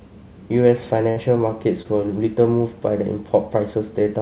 U S financial markets were little moved by the import prices data